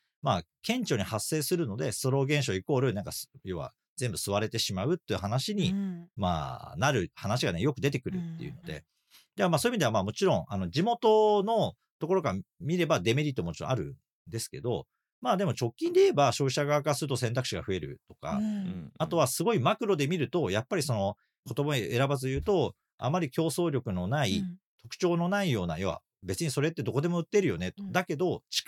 まあ、顕著に発生するので、ストロー現象イコール、なんか、要は、全部吸われてしまうっていう話に、うん、まあ、なる話がね、よく出てくるっていうので、ではまあそういう意味ではまあもちろん、あの地元のところから見ればデメリットもちろんあるんですけど、まあでも直近で言えば消費者側からすると選択肢が増えるとか、うん、あとはすごいマクロで見ると、やっぱりその言葉を選ばず言うと、あまり競争力のない、うん、特徴のないような、要は別にそれってどこでも売ってるよね。うん、だけど、近